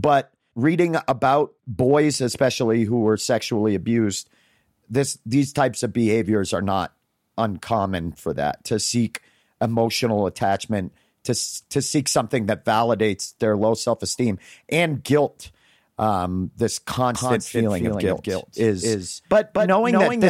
But reading about boys, especially who were sexually abused, this these types of behaviors are not uncommon for that. To seek emotional attachment to to seek something that validates their low self esteem and guilt. Um, this constant feeling of guilt is, but knowing that